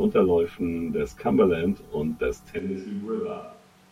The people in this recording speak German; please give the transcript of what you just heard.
Unterläufen des Cumberland und des Tennessee River.